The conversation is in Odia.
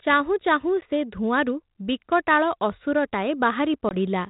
ଚାହୁଁଚାହୁଁ ସେ ଧୂଆଁରୁ ବିକଟାଳ ଅସୁରଟାଏ ବାହାରିପଡ଼ିଲା ।